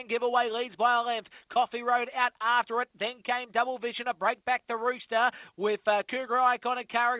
Giveaway leads by a length. Coffee Road out after it. Then came Double Vision to break back the Rooster with uh, Cougar Icon and Carrick